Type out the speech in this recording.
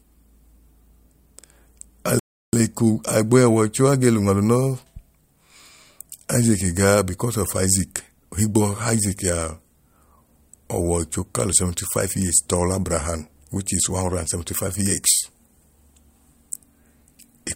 Aleko agbey'ọwọicho agee l'unwalu noo, isaaki gaa because of isaac ohigbo isaak aa ọwọicho kaa lu 75 years tọọ l'abraham which is one hundred and seventy five years.